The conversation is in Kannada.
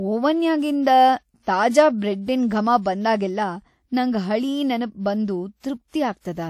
ಓವನ್ಯಾಗಿಂದ ತಾಜಾ ಬ್ರೆಡ್ಡಿನ್‌ ಘಮ ಬಂದಾಗೆಲ್ಲ ನಂಗ್ ಹಳೀ ನೆನಪ್‌ ಬಂದು ತೃಪ್ತಿ ಆಗ್ತದ.